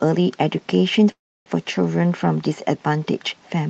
early education for children from disadvantaged